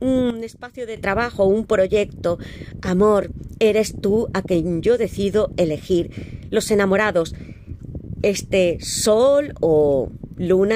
un espacio de trabajo, un proyecto. Amor, eres tú a quien yo decido elegir. Los enamorados, este sol o luna